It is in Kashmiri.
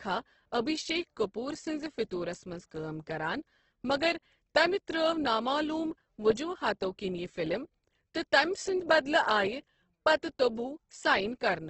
ابھشیك كپوُر سنزِ فتورس منز كٲم كران، مگر تمہِ ترٛٲو نا معلوُم وجوٗحاتو كِنۍ یہ فِلم تہٕ تٔمۍ سٕنٛدِ بدلہٕ آیہ پتہٕ تبوٗ ساین كرنہٕ